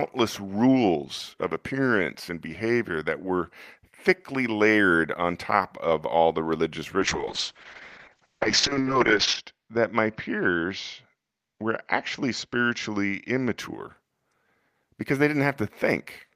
countless rules of appearance and behavior that were thickly layered on top of all the religious rituals. I soon noticed that my peers were actually spiritually immature because they didn't have to think,